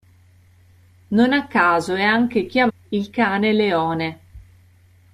Non a caso è anche Il cane leone.